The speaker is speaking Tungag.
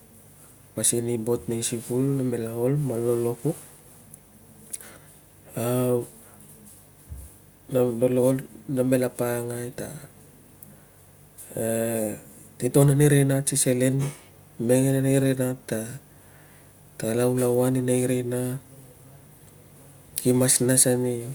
pasin i bot rei sikul, na me lo ol malolo puk. Au, no, no, na me la pangangai ta, e, itoiton ani rinat ta selen, mengen ane rinat ta, ta laulauan inai rina, kimas nas ani